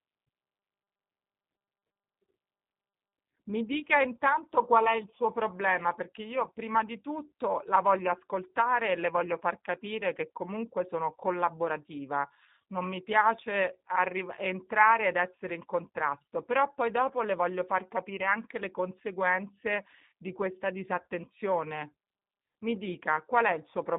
Mi dica intanto qual è il suo problema, perché io prima di tutto la voglio ascoltare e le voglio far capire che comunque sono collaborativa. Non mi piace arri- entrare ed essere in contrasto, però poi dopo le voglio far capire anche le conseguenze di questa disattenzione. Mi dica qual è il suo